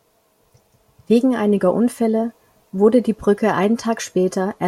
Wegen einiger Unfälle wurde die Brücke einen Tag später